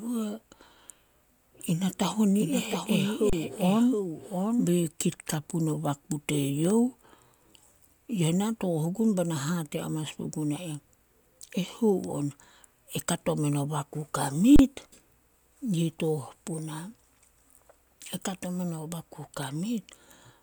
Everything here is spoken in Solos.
kawo in natahon i eh e hou on be youh kit kapu no baku teyouh." Ye na tooh ogun be na hate manas pugun e eh, "E hou on, e kato meno baku kamit." Yi tooh puna. E kato meno baku kamit.